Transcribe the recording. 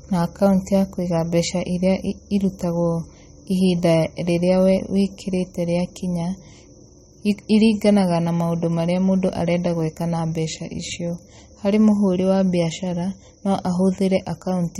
na akaunti ya kũiga mbeca irĩa irutagwo ihinda rĩrĩa wĩkĩrĩte rĩakinya iringanaga na maũndũ marĩa mũndũ arenda gwĩka na mbeca icio. Harĩ mũhũri wa biacara no ahũthĩre akaunti